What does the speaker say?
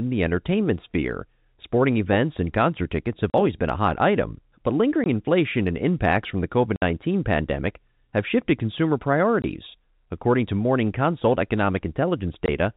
the entertainment sphere. Sporting events and concert tickets have always been a hot item, but lingering inflation and impacts from the COVID 19 pandemic have shifted consumer priorities. According to Morning Consult economic intelligence data,